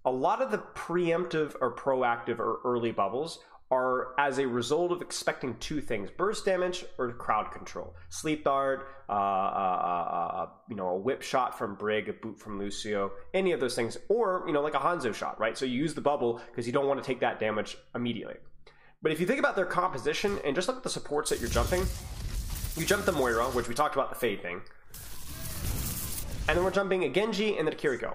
A lot of the preemptive or proactive or early bubbles are as a result of expecting two things burst damage or crowd control sleep dart uh, uh, uh, uh, you know a whip shot from brig a boot from lucio any of those things or you know like a hanzo shot right so you use the bubble because you don't want to take that damage immediately but if you think about their composition and just look at the supports that you're jumping you jump the moira which we talked about the fade thing and then we're jumping a genji and then a kiriko